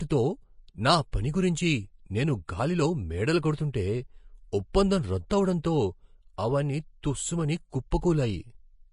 నా పని గురించి నేను గాలిలో మేడలు కడుతుంటే, ఒప్పందం రద్దు అవడంతో అవన్నీ తుస్స్ మని కుప్పకూలాయి.